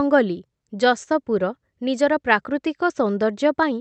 ଜଙ୍ଗଲୀ, ଜଶପୁର ନିଜର ପ୍ରାକୃତିକ ସୌନ୍ଦର୍ଯ୍ୟ ପାଇଁ